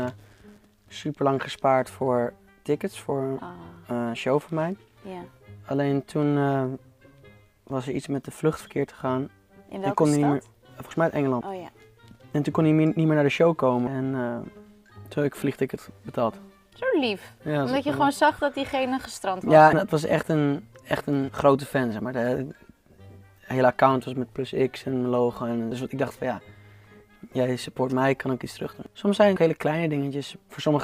eh, super lang gespaard voor tickets voor ah. eh, een show van mij. Alleen toen eh, was er iets met de vlucht verkeerd gegaan. In welke kon stad? Niet volgens mij uit Engeland. Oh ja. En toen kon hij niet meer naar de show komen. En toen heb ik vliegticket betaald. Zo lief. Ja, Omdat je gewoon zag dat diegene gestrand was. Ja, dat was echt een, echt een grote fan, zeg maar hele account was met plus X en logo en Dus ik dacht van ja, jij support mij, kan ik iets terug doen. Soms zijn hele kleine dingetjes. Voor sommige